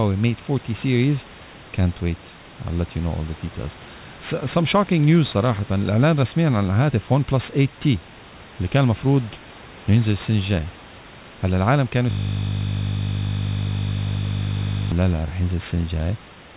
ميت 40 سيريز can't wait I'll let you know all the details. S some shocking news صراحة الإعلان رسميا عن الهاتف ون بلس 8T اللي كان المفروض انه ينزل السنة الجاية هلا العالم كانوا لا لا رح ينزل السنة الجاية